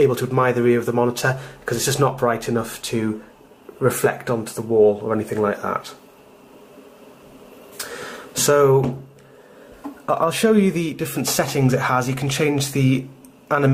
able to admire the rear of the monitor because it's just not bright enough to reflect onto the wall or anything like that. So I'll show you the different settings it has. You can change the